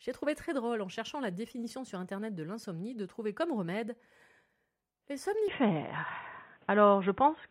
j'ai trouvé très drôle, en cherchant la définition sur Internet de l'insomnie, de trouver comme remède les somnifères. Alors, je pense